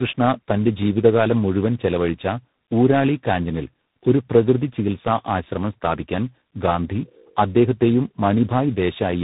തന്റെ ജീവിതകാലം മുഴുവൻ ചെലവഴിച്ച ഊരാളി കാഞ്ചനിൽ ഒരു പ്രകൃതി ചികിത്സ ആശ്രമം സ്ഥാപിക്കാൻ ഗാന്ധി അദ്ദേഹത്തെയും മണിഭായ് ദേശായിയെയും